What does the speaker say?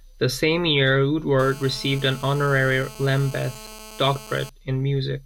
The same year Woodward received an honorary Lambeth Doctorate in Music.